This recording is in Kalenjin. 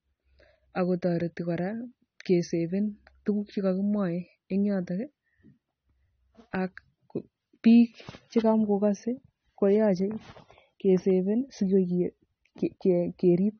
ako toreti kora keseven tuguk chekakimwae eng yoto ak biik chekamokokasei koyache keseven sikoi keriip